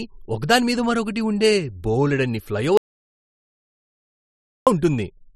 ఒకదాని మీద మరొకటి ఉండే బోలెడన్ని ఫ్లైఓవర్లతో ఉంటుంది.